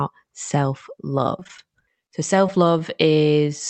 self love. So, self love is